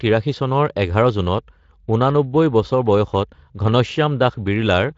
চনৰ ১১ জুনত ৮৯ বছৰ বয়সত ঘনশ্যাম দাস বিৰলাৰ